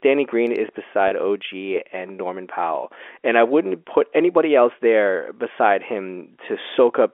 Danny Green is beside OG and Norman Powell, and I wouldn't put anybody else there beside him to soak up